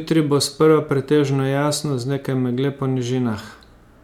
Jutri bo sprva pretežno jasno z nekaj megle po nižinah.